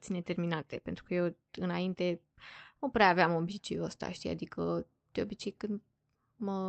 neterminate, pentru că eu înainte nu prea aveam obiceiul ăsta, știi? Adică de obicei când mă